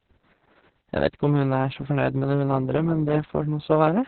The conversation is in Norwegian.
Jeg vet ikke om hun er så fornøyd med det, hun andre, men det får nå så være.